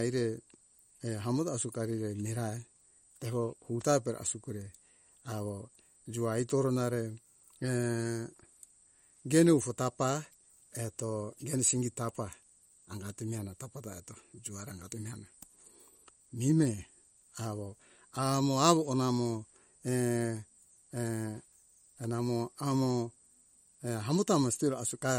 eire e hamoda asukari re merai teho utapara asukore awo jua ai toro nare geni ufu tapa eto geni singi tapa hangate mehena tapa ta eto juana nati mihena mine awo amo awo namo enamo amo e hamuta amo still asukara